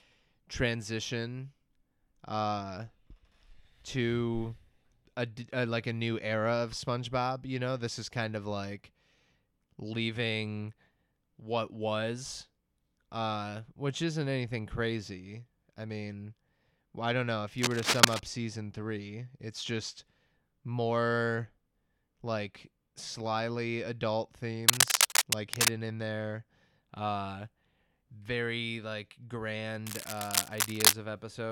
transition uh, to a, a like a new era of SpongeBob. You know, this is kind of like leaving what was, uh, which isn't anything crazy. I mean, well, I don't know if you were to sum up season three, it's just more like slyly adult themes like hidden in there. Uh, very like grand uh, ideas of episodes,